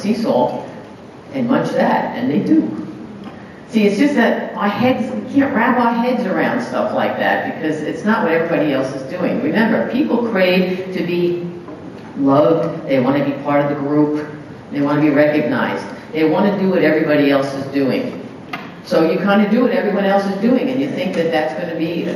sea salt, and munch that, and they do See, it's just that our heads, we can't wrap our heads around stuff like that because it's not what everybody else is doing. Remember, people crave to be loved, they want to be part of the group, they want to be recognized, they want to do what everybody else is doing. So you kind of do what everyone else is doing and you think that that's going to be,